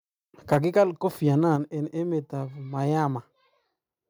kagigal Kofi Anane en emetap Myanmar